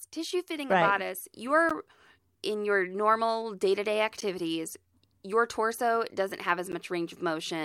tissue fitting right. a bodice, in your normal day to day activities, your torso doesn't have as much range of motion